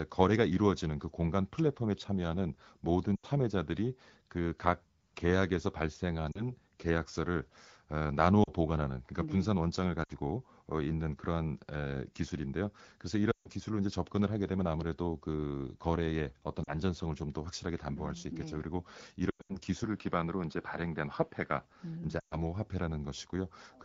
거래가 이루어지는 그 공간 플랫폼에 참여하는 모든 참여자들이 그 각 계약에서 발생하는 계약서를 어, 나누어 보관하는 그러니까 네. 분산 원장을 가지고 어, 있는 그러한 에, 기술인데요. 그래서 이러한 기술로 이제 접근을 하게 되면 아무래도 그 거래의 어떤 안전성을 좀 더 확실하게 담보할 수 음, 있겠죠. 네. 그리고 이러한 기술을 기반으로 이제 발행된 화폐가 음. 이제 암호 화폐라는 것이고요.